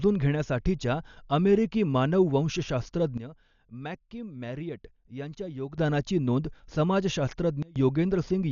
घेण्यासाठीच्या अमेरिकी मानववंशशास्त्रज्ञ McKim Marriott यांच्या योगदानाची नोंद समाजशास्त्रज्ञ योगेंद्र सिंग